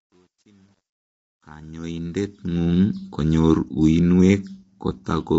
igochin kanyoindet ngung konyor uinwek